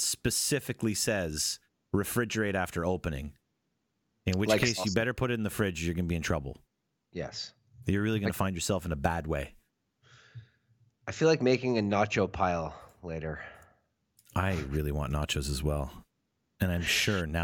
specifically says refrigerate after opening, in which like case sauce. you better put it in the fridge. You're going to be in trouble. Yes. You're really going like, to find yourself in a bad way. I feel like making a nacho pile later. I really want nachos as well. And I'm sure now